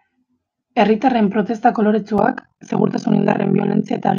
Herritarren protesta koloretsuak, segurtasun indarren biolentzia eta